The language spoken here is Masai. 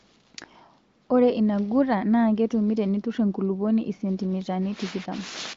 ore inaguta NAA ketumi tinutur enkulupuoni isentimitani tikitam